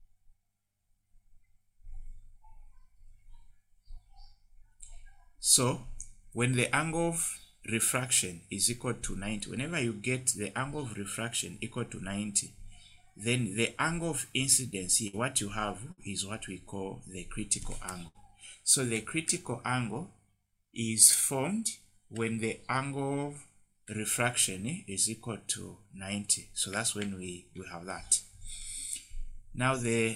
so when the angle of refraction is equal to 90 whenever you get the angle of refraction equal to 90 then the angle of incidence here, what you have is what we call the critical angle. So the critical angle is formed when the angle of refraction is equal to 90. So that's when we, we have that. Now the